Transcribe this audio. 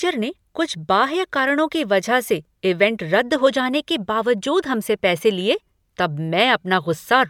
ने कुछ बाह्य कारणों की वजह से इवेंट रद्द हो जाने के बावजूद हम से पैसे लिए तब मैं अपना गुस्सा